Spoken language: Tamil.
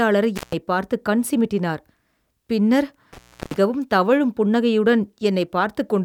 மேலாளர் என்னைப் பார்த்து கண் சிமிட்டினார், பின்னர் மிகவும் தவழும் புன்னகையுடன் என்னைப் பார்த்துக்